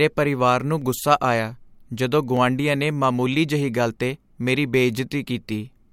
ਪਰਿਵਾਰ ਨੂੰ ਗੁੱਸਾ ਆਇਆ ਜਦੋਂ ਗੁਆਂਢੀਆਂ ਨੇ ਮਾਮੂਲੀ ਜਿਹੀ ਗੱਲ 'ਤੇ ਮੇਰੀ ਬੇਇੱਜ਼ਤੀ ਕੀਤੀ।